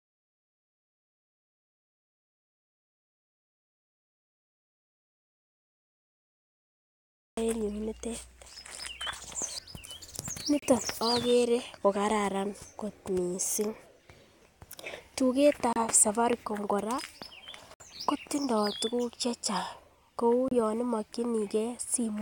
en yunitet niton okere kokararan kot missing tugetab safaricom kora kotindoo tuguk chechang kou yan imokyinigee simoit